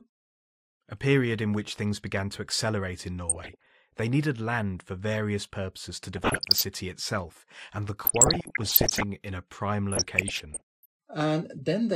a period in which things began to accelerate in Norway. They needed land for various purposes to develop the city itself, and the quarry was sitting in a prime location. And then they